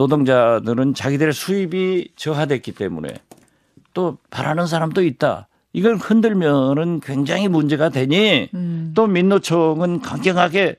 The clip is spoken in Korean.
노동자들은 자기들의 수입이 저하됐기 때문에 또 바라는 사람도 있다. 이걸 흔들면은 굉장히 문제가 되니 음. 또 민노총은 강경하게